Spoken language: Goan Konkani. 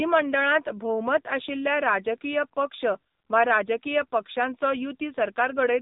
विधीमंडळांत भोवमत आशिल्ल्या राजकीय पक्ष वा राजकीय पक्षांचो युती सरकार घडयता.